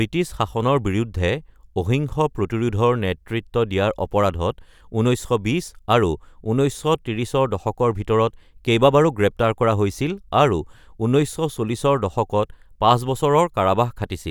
British শাসনৰ বিৰুদ্ধে অহিংস প্ৰতিৰোধৰ নেতৃত্ব দিয়াৰ অপৰাধত ১৯২০ আৰু ১৯৩০ৰ দশকত ভিতৰত কেইবাবাৰো গ্ৰেপ্তাৰ কৰা হৈছিল আৰু ১৯৪০ৰ দশকত পাঁচ বছৰৰ কাৰাবাস খাটিছিল।